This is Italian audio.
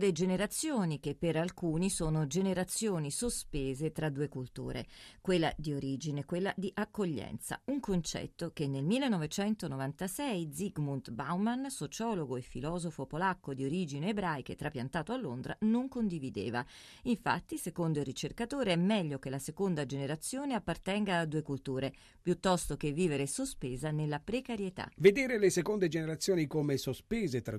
generazioni, che per alcuni sono generazioni sospese tra due culture, quella di origine e quella di accoglienza, un concetto che nel 1996 Zygmunt Bauman, sociologo e filosofo polacco di origine ebraica e trapiantato a Londra, non condivideva. Infatti, secondo il ricercatore, è meglio che la seconda generazione appartenga a due culture, piuttosto che vivere sospesa nella precarietà. Vedere le seconde generazioni come sospese tra